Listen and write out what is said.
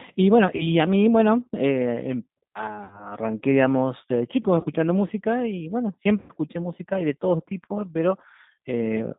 Y bueno, y a mí, bueno, eh, em- arranqué, digamos, de chico escuchando música y bueno, siempre escuché música y de todo tipo, pero eh,